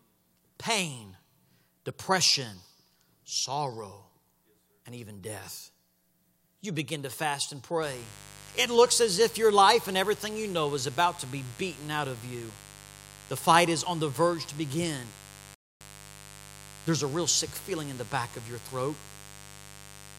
pain, depression, sorrow, and even death. You begin to fast and pray. It looks as if your life and everything you know is about to be beaten out of you. The fight is on the verge to begin. There's a real sick feeling in the back of your throat